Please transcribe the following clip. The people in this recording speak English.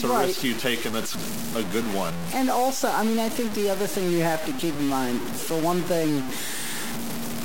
a right. risk you take, and that's a good one. And also, I mean, I think the other thing you have to keep in mind, for one thing,